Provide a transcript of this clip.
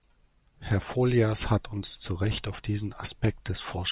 Herr Folias hat uns zu Recht auf diesen Aspekt des Vorschlags